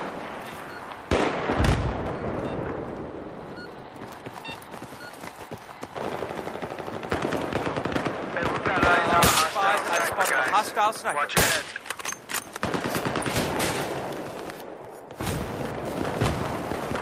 hostile sniper. Watch your head.